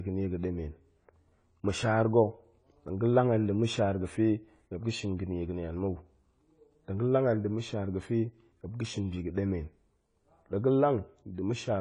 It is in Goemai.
ga̱ nie ga̱ ɗemen. ma̱shaar ga̱, tong ga̱ lang an da̱ ma̱shaar ga̱fe muop ga̱ shin ga̱ ɗie ga̱ nian mou, tong ga̱ lang an da̱ ma̱shaar ga̱fe muop ga̱ shin bi ga̱ ɗemen. la ga̱ lang da̱ sma̱shaars